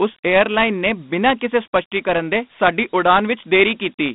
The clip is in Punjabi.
ਉਸ ਏਅਰਲਾਈਨ ਨੇ ਬਿਨਾਂ ਕਿਸੇ ਸਪੱਸ਼ਟੀਕਰਨ ਦੇ ਸਾਡੀ ਉਡਾਣ ਵਿੱਚ ਦੇਰੀ ਕੀਤੀ।